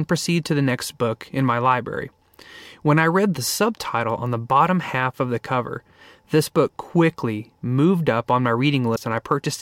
proceed to the next book in my library. When I read the subtitle on the bottom half of the cover, this book quickly moved up on my reading list and I purchased